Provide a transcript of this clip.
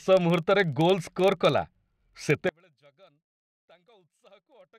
ଶେଷ ମୁହୂର୍ତ୍ତରେ goal score କଲା ସେତେବେଳେ ଜଗନ୍ ତାଙ୍କ ଉତ୍ସାହକୁ